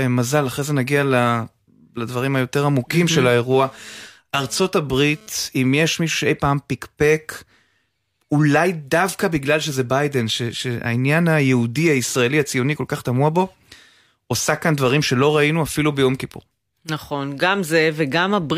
אה, מזל, אחרי זה נגיע לדברים היותר עמוקים mm-hmm. של האירוע. ארצות הברית, אם יש מישהו שאי פעם פיקפק אולי דווקא בגלל שזה ביידן, ש, שהעניין היהודי, הישראלי, הציוני כל כך תמוה בו, עושה כאן דברים שלא ראינו אפילו ביום כיפור. נכון, גם זה וגם הברית